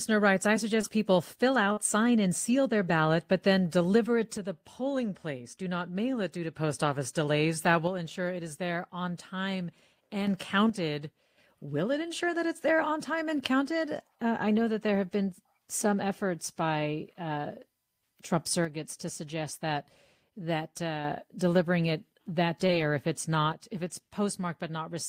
listener writes, I suggest people fill out, sign, and seal their ballot, but then deliver it to the polling place. Do not mail it due to post office delays. That will ensure it is there on time and counted. Will it ensure that it's there on time and counted? Uh, I know that there have been some efforts by uh, Trump surrogates to suggest that that uh, delivering it that day or if it's not if it's postmarked but not received